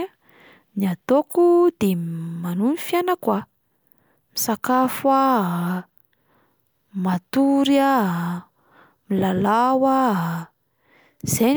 a, ny ataoko de manohy ny fiainako aho, misakafo aho, matory aho, milalao aho, izay no